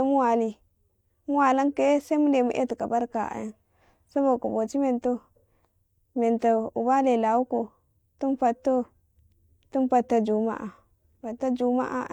mu wali mu walankaye se mude mu etu ka barka ayan sabokako cimentau menta ubale lawukau tun fatau fattau juma'a, fatta juma'a